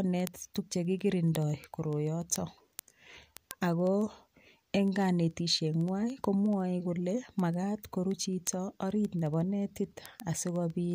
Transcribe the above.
akoneti tukche kikirindoi koroyoto ako eng kanetishengwai komwoe kole makat koru chito orit nebo netit asikopiit